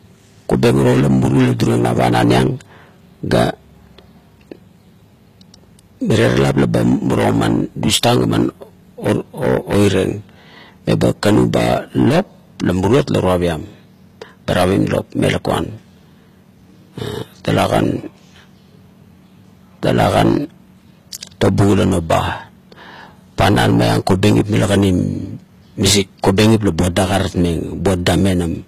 Kobeng uro ula muru la durieng na panan iang ga mire ra lap bar murang man elustang ga oireng, eba kakanu be lop, lo murot ga tuaviam ba tavim lop me lakuan, talakan-talakan tobugula noba. Panan maiang kobengip mila kanim, misik kobengip la bat dakaratmeng buet damenam.